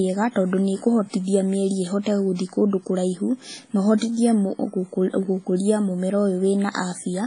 riega tondũ nĩ ĩkũhotithia mĩri ĩhote gũthiĩ kũndũ kũraihu na ũhotithie gũkũria mũmera ũyũ wĩna afya.